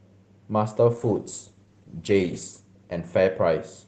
MasterFoods Jays and FairPrice